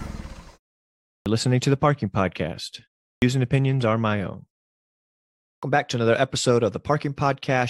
listening to the Parking Podcast. Views and opinions are my own. Welcome back to another episode of the Parking Podcast.